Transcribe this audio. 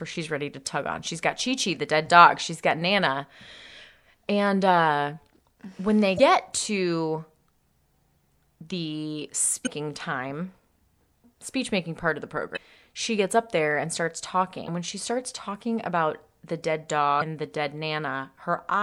where she's ready to tug on. She's got Chi Chi, the dead dog, she's got Nana. And uh when they get to the speech making time, speech making part of the program, she gets up there and starts talking. And when she starts talking about the dead dog and the dead Nana, her